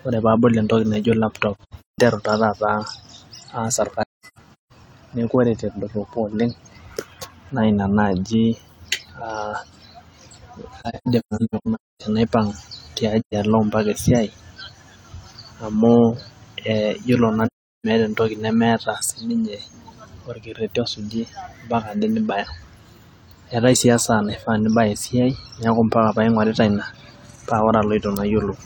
ore pee abol entoki naijo laptop naiteru taa taata aas orkasi, neeku ore tedoropo oleng, naa Ina naaji aa aidim nanu aikunari tenaipang'u tiatua alo mpaka esiai .amu iyiolo naado meeta entoki nemeeta sii ninye orkeretk osujo mpaka Ade nibaya. eetae sii esaa naifaa nibaya esiai, neeku mpaka pee aing'orita Ina paa ore abaya niyiolou.